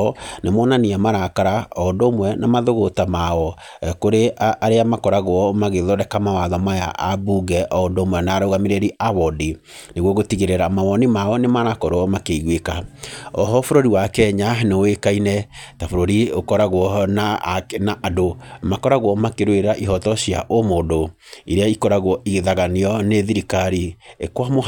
nĩ monania marakara, o ũndũ ũmwe na mathũgũta mao kũrĩ arĩa makoragwo magĩthondeka mawatho maya abunge o ũndũ ũmwe na arũgamĩrĩri a wondi. Nĩguo gũtigĩrĩra mawoni mao nĩ marakorwo makĩiguĩka. Oho bũrũri wa Kenya, nĩ ũĩkaine ta bũrũri ũkoragwo na na andũ, makoragwo makĩrũĩrĩra ihooto cia ũmũndũ, irĩa ikoragwo igithaganio nĩ thirikari. Kwa